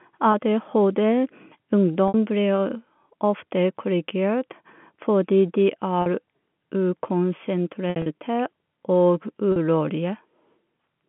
ADHD- ungdom blir ofte korrigert fordi de er ukonsentrerte og urolige.